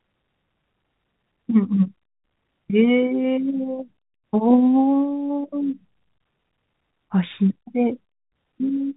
うんうん。ええおー。あ、火鍋。うん